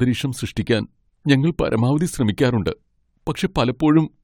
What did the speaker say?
സൃഷ്ടിക്കാൻ ഞങ്ങൾ പരമാവധി ശ്രമിക്കാറുണ്ട്, പക്ഷേ പലപ്പോഴും